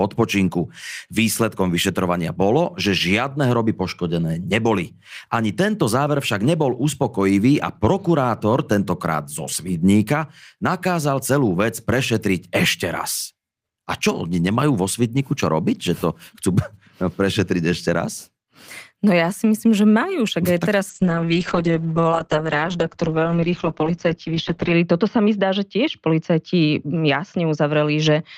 odpočinku. Výsledkom vyšetrovania bolo, že žiadne hroby poškodené neboli. Ani tento záver však nebol uspokojivý a prokurátor, tentokrát zo Svidníka, nakázal celú vec prešetriť ešte raz. A čo, oni nemajú vo Svidníku čo robiť, že to chcú prešetriť ešte raz? No ja si myslím, že majú, však no aj teraz na východe bola tá vražda, ktorú veľmi rýchlo policajti vyšetrili. Toto sa mi zdá, že tiež policajti jasne uzavreli, že